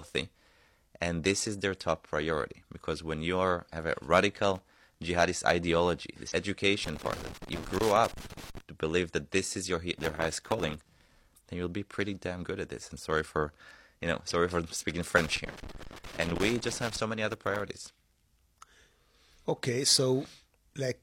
wealthy, and this is their top priority because when you are, have a radical jihadist ideology, this education part that you grew up to believe that this is your their highest calling, then you'll be pretty damn good at this. And sorry for, you know, sorry for speaking French here. And we just have so many other priorities. Okay, so like